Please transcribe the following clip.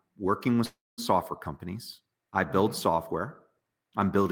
working with software companies. I build mm-hmm. software. I'm building